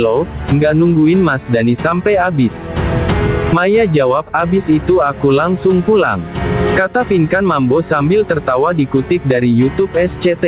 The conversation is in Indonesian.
lo, nggak nungguin Mas Dani sampai abis. Maya jawab abis itu aku langsung pulang. Kata Pinkan Mambo sambil tertawa dikutip dari YouTube SCTV,